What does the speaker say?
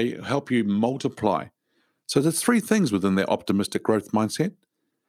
help you multiply. So there's three things within their optimistic growth mindset.